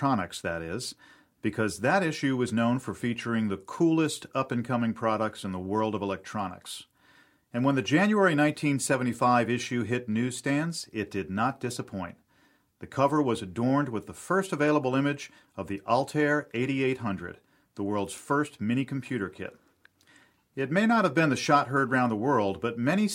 Electronics, that is, because that issue was known for featuring the coolest up and coming products in the world of electronics. And when the January 1975 issue hit newsstands, it did not disappoint. The cover was adorned with the first available image of the Altair 8800, the world's first mini computer kit. It may not have been the shot heard round the world, but many